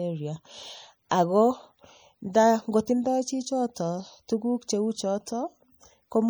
malaria, ako nda ngotindoi chichoto tukuk cheu choto komuch